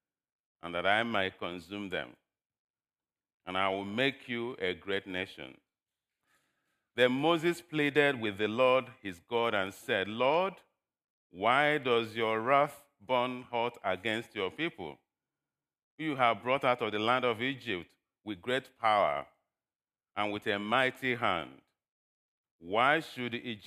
and that I may consume them and I will make you a great nation. Then Moses pleaded with the Lord his God and said, Lord, why does your wrath burn hot against your people? You have brought out of the land of Egypt with great power and with a mighty hand. Why should the